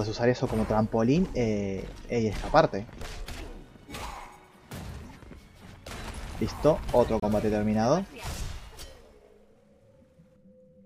usar eso como trampolín eh, y escaparte. Listo, otro combate terminado.